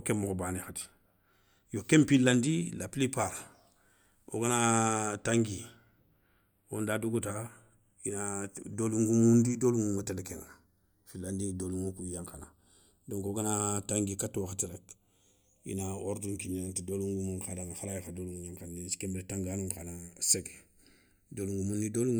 ké mokho bané khadi yo ken pilandi, la plupart ogana tangui onda dougouta, ina dolin goumou ndi doliŋou ŋa télé kéŋa. filandi doliŋou kou yankhana, donc ogana tangui kata wakhati rek, ina orde nkini nanti dolingoumou nkha daŋa kha raya kha doliŋou gnakhandini. Kén biré tangano nkhana ségué. Dolingoumou ni doliŋou